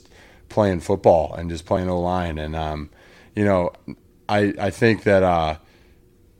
playing football and just playing O line. And, um, you know, I, I think that uh,